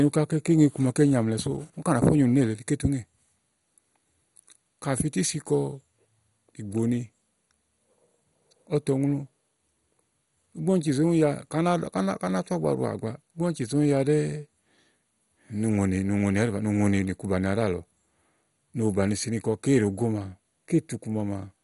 nyréwu ké ŋe iku màa nyamlɛ sù ùni kà nà fò nyo énù néle ni kéŋè. Kàyi àfi ití si kɔ igbóni, ɔ́tɔŋlù igbɔ ùni cize ùni ya kàyi à nà tu àbua ɖùà gbàaà ígbɔ ùni cize ùni ya ɖɛ́ɛ̀ nì ùŋòní ní iku bània ɖàálɔ ni ù bànisi ni kàɖi eyi dóògo maà